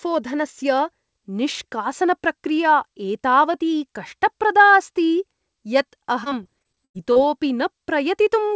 धनस्य निष्कासनप्रक्रिया एतावती कष्टप्रदा अस्ति यत् अहं इतोऽपि न प्रयतितुं